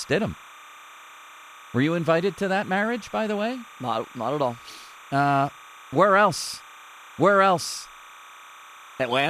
Stidham. Were you invited to that marriage, by the way? Not, not at all. Uh, where else? Where else? Atlanta.